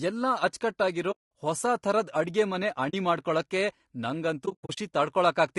ಎಲ್ಲ ಅಚ್ಕಟ್ಟಾಗಿರೋ ಹೊಸಾ ಥರದ್ ಅಡ್ಗೆಮನೆ ಅಣಿ ಮಾಡ್ಕೊಳಕ್ಕೆ ನಂಗಂತೂ ಖುಷಿ ತಡ್ಕೊಳಕ್ಕಾಗ್ತಿಲ್ಲ.